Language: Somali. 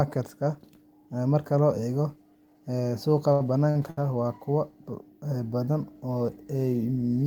supermarket-ka marka loo eego suuqa banaanka waa kuwo badan oo ay ka mid